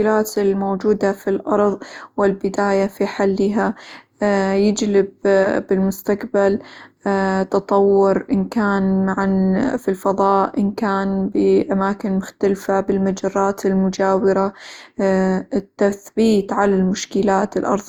المشكلات الموجودة في الأرظ، والبداية في حلها، يجلب بالمستقبل تطور إن كان -عن- في الفظاء، إن كان بأماكن مختلفة بالمجرات المجاورة، التثبيت على المشكلات الأرظية،